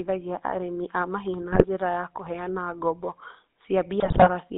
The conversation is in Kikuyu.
ĩteithagia arĩithi a mahiũ na njĩra ya kũheana ngombo cia biacara cia